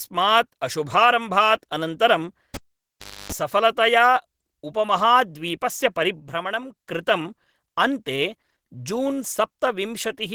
एतस्मात् अशुभारम्भात् अनन्तरं, सफलतया उपमहाद्वीपस्य परिभ्रमणं कृतं अन्ते जून् सप्तविंशतिः